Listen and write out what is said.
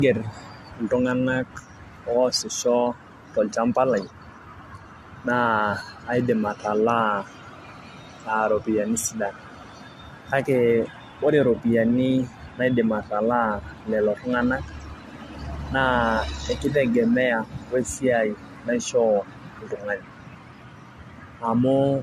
iltunganak oosisho tolchampa lai naa aidim atalaa aa ropiyiani sidan, kake ore ropiyiani naidim atalaa lelo tunganak naa kitegemea we siai naishop oltungani. amu